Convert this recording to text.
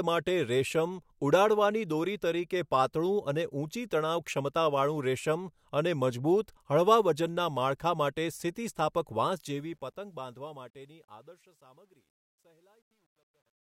માટે રેશમ, ઉડાડવાની દોરી તરીકે પાતળું અને ઊંચી તણાવ ક્ષમતાવાળું રેશમ, અને મજબૂત, હળવા વજનના માળખા માટે સ્થિતિસ્થાપક વાંસ જેવી પતંગ બાંધવા માટેની આદર્શ સામગ્રી સહેલાઈથી ઉપલબ્ધ